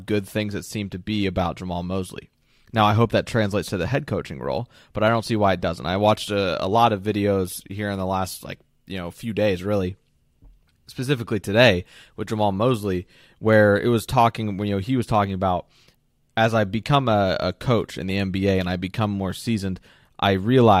good things that seem to be about Jamahl Mosley. Now, I hope that translates to the head coaching role, but I don't see why it doesn't. I watched a, a lot of videos here in the last like you know few days, really, specifically today with Jamahl Mosley, where it was talking when you know he was talking about as I become a, a coach in the NBA and I become more seasoned, I realize